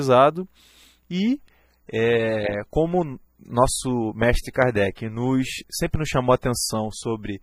e é, como nosso mestre Kardec nos, sempre nos chamou a atenção sobre